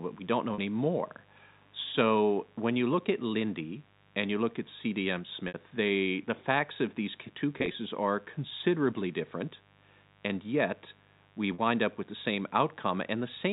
but we don't know any more. So when you look at Linde and you look at CDM Smith, they, the facts of these two cases are considerably different, and yet we wind up with the same outcome and the same